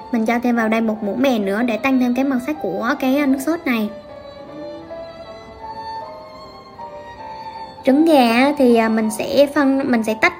mình cho thêm vào đây một muỗng mè nữa để tăng thêm cái màu sắc của cái ờ, nước sốt này trứng gà thì mình sẽ phân mình sẽ tách